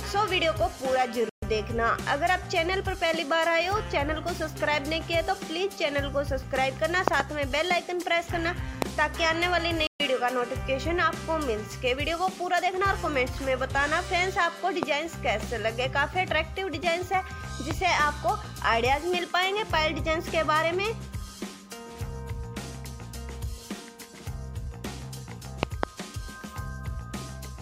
so video को पूरा जरूर देखना अगर आप चैनल पर पहली बार आए हो चैनल को सब्सक्राइब नहीं किया तो प्लीज़ चैनल को सब्सक्राइब करना साथ में बेल आइकन प्रेस करना ताकि आने वाली नई वीडियो का नोटिफिकेशन आपको मिल सके वीडियो को पूरा देखना और कमेंट्स में बताना फ्रेंड्स आपको डिजाइन कैसे लगे काफ़ी अट्रैक्टिव डिजाइन है जिसे आपको आइडियाज़ मिल पाएंगे पायल डिजाइन के बारे में